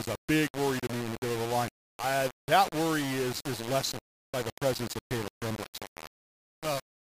was a big worry to me in the middle of the line. I, that worry is is lessened by the presence of Caleb Tremblay so far. Well,